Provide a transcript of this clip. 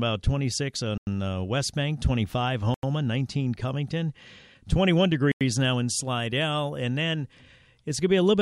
about 26 on uh, West Bank, 25 Houma, 19 Covington, 21 degrees now in Slidell. And then it's going to be a little